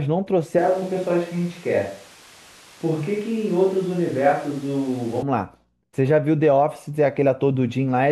não trouxeram no personagem que a gente quer. Por que que em outros universos o. Vamos lá. Você já viu The Office, aquele ator do Jim lá,